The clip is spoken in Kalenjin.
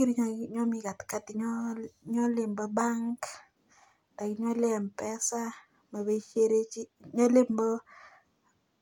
kiy nemii katikati eng olin kobo bank anan ko mpesa ak olin bo